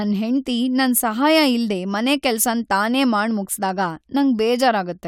ನನ್ ಹೆಂಡ್ತಿ ನನ್ ಸಹಾಯ ಇಲ್ದೆ ಮನೆಕೆಲಸನ್ ತಾನೇ ಮಾಡ್ ಮುಗ್ಸಿದಾಗ ನಂಗ್ ಬೇಜಾರಾಗುತ್ತೆ.